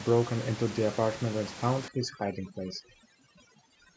broken into the apartment and found his hiding place.